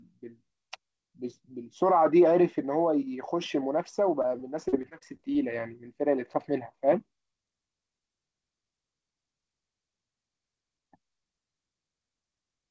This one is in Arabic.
بال- بس- بالسرعه دي عرف ان هو يخش منافسه وبقى من الناس اللي بتنافس التقيله يعني من الفرق اللي تخاف منها فاهم